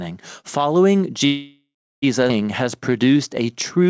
following Jesus king has produced a truly